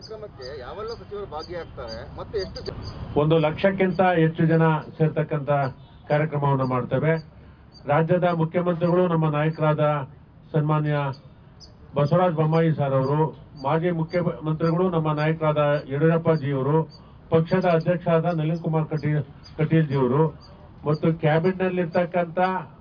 ಒಂದು ಲಕ್ಷಕ್ಕಿಂತ ಹೆಚ್ಚು ಜನ ಸೇರ್ತಕ್ಕಂಥ ಕಾರ್ಯಕ್ರಮವನ್ನು ಮಾಡ್ತೇವೆ ರಾಜ್ಯದ ಮುಖ್ಯಮಂತ್ರಿಗಳು ನಮ್ಮ ನಾಯಕರಾದ ಸನ್ಮಾನ್ಯ ಬಸವರಾಜ ಬೊಮ್ಮಾಯಿ ಸರ್ ಅವರು ಮಾಜಿ ಮುಖ್ಯಮಂತ್ರಿಗಳು ನಮ್ಮ ನಾಯಕರಾದ ಯಡಿಯೂರಪ್ಪ ಜಿಯವರು ಪಕ್ಷದ ಅಧ್ಯಕ್ಷರಾದ ನಳಿನ್ ಕುಮಾರ್ ಕಟೀಲ್ ಕಟೀಲ್ ಜಿಯವರು ಮತ್ತು ಕ್ಯಾಬಿನೆಟ್ನಲ್ಲಿರ್ತಕ್ಕಂಥ